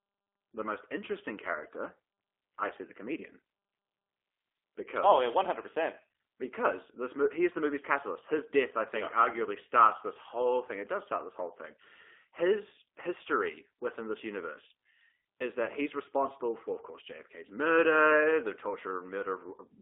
the most interesting character, I see the comedian. Because oh yeah, one hundred percent. Because this mo- he is the movie's catalyst. His death, I think, yeah. arguably starts this whole thing. It does start this whole thing. His history within this universe is that he's responsible for, of course, JFK's murder, the torture and murder of